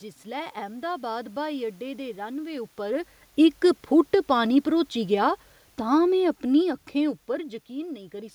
जिसलै अहमदाबाद ब्हाई अड्डे दे रनवेऽ उप्पर इक फुट्ट पानी भरोची गेआ तां में अपनी अक्खें उप्पर जकीन नेईं करी